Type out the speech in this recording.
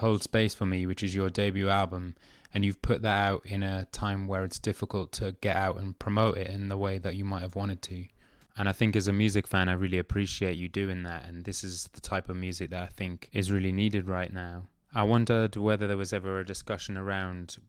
Hold Space for Me, which is your debut album, and you've put that out in a time where it's difficult to get out and promote it in the way that you might have wanted to. And I think as a music fan, I really appreciate you doing that. And this is the type of music that I think is really needed right now. I wondered whether there was ever a discussion around